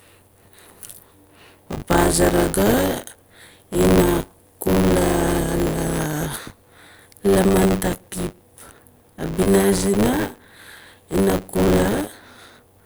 papa saraga inakkula la lamaan takip abina xi- na inakula